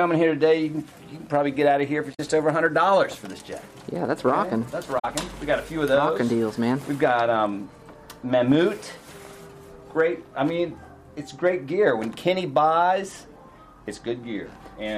coming here today, you can, you can, probably get out of here for just over $100 for this jacket. Yeah, that's rocking. that's rocking. We got a few of those. Rocking deals, man. We've got um, Mammut great. I mean, it's great gear. When Kenny buys, it's good gear. And